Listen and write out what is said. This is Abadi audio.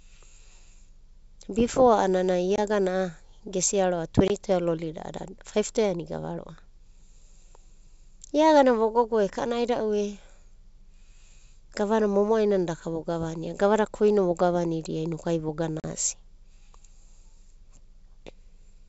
Bifo a'ana ia agana gesia ro'a tweni toea loli da a'ada fauve toea nai igava ro'ava. Iagana vogog eka aida'u e, gavana momo'ai nana daka vogavania. Gavada koino vogavanida inokai vogana asi.